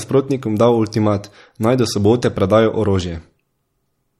nasprotnikom dal ultimat, naj do sobote predajo orožje.